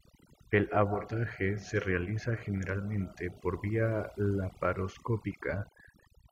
El abordaje se realiza generalmente por vía laparoscópica,